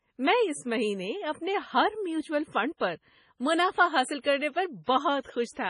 میں اس مہینے اپنے ہر میوچوئل فنڈ پر منافع حاصل کرنے پر بہت خوش تھا۔